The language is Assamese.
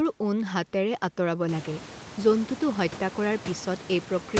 ঊণ হাতেৰে আঁতৰাব লাগে, জন্তুটো হত্যা কৰাৰ পিছত এই